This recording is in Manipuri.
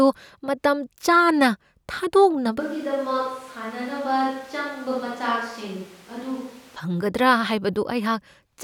ꯃꯇꯝ ꯆꯥꯅ ꯊꯥꯗꯣꯛꯅꯕꯒꯤꯗꯃꯛ ꯁꯥꯅꯅꯕ ꯆꯪꯕ ꯃꯆꯥꯛꯁꯤꯡ ꯑꯗꯨ ꯐꯪꯒꯗ꯭ꯔꯥ ꯍꯥꯏꯕꯗꯨ ꯑꯩꯍꯥꯛ